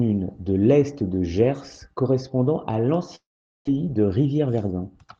communes de l'est de Gers correspondant à l'ancien pays de Rivière-Verdun.